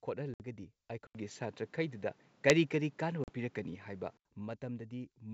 ꯈꯣꯠꯍꯜꯂꯒꯗꯤ ꯑꯩꯈꯣꯏꯒꯤ ꯁꯥꯇ꯭ꯔꯈꯩꯗꯨꯗ ꯀꯔꯤ ꯀꯔꯤ ꯀꯥꯟꯅꯕ ꯄꯤꯔꯛꯀꯅꯤ ꯍꯥꯏꯕ ꯃꯇꯝꯗꯗꯤ